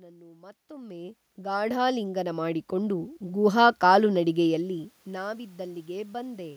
ಆತನನ್ನು ಮತ್ತೊಮ್ಮೆ ಗಾಢಾಲಿಂಗನ ಮಾಡಿಕೊಂಡು ಗುಹಾ ಕಾಲುನಡಿಗೆಯಲ್ಲಿ ನಾವಿದ್ದಲ್ಲಿಗೆ ಬಂದೆ